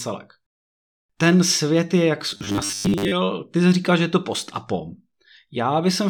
celek. Ten svět je, jak jsi už nastínil, ty jsi říkal, že je to post-apo. Já bych v